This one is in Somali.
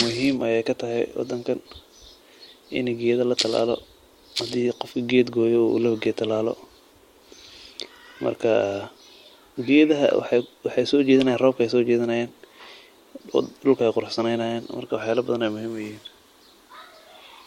muhiim ayaay katahay wadankan inaay geeda la talaalo. Hadii qofka geed gooya laba geed talaalo. Marka geedaha waxaay soo jiidinayan roobka ayaa soo jiidinayan, dulka ayaa quruxsanaynayaan marka wax yaalo badan ayaan muhiim uyihiin.